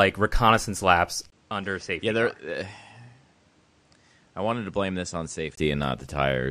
like reconnaissance laps under safety. Yeah, they're. I wanted to blame this on safety and not the tires,